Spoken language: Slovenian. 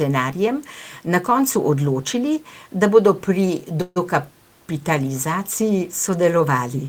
scenarijem, na koncu odločili, da bodo pri dokapitalizaciji sodelovali.